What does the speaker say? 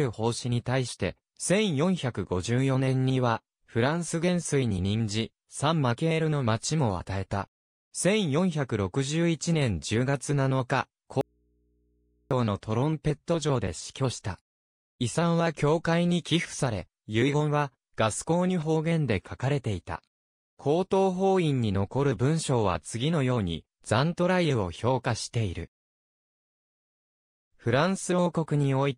る奉仕に対して、1454年には、フランス元帥に任じ、サン・マケールの町も与えた。1461年10月7日、後ドーのトロンペット城で死去した。遺産は教会に寄付され、遺言はガス校に方言で書かれていた。高等法院に残る文章は次のように、ザントライエを評価している。フランス王国におい